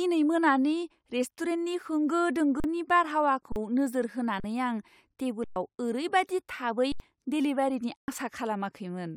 दिनै मोनानि रेस्टुरेन्टनि होंगो दोंगोनि बारहावाखौ नोजोर होनानै, आं टेबोलाव ओरैबादि थाबै देलिभारिनि आसा खालामाखैमोन।